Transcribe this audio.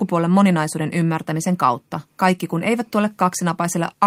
sukupuolen moninaisuuden ymmärtämisen kautta, kaikki kun eivät tuolle kaksinapaiselle